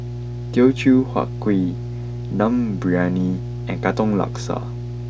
Teochew Huat Kuih Dum Briyani and Katong Laksa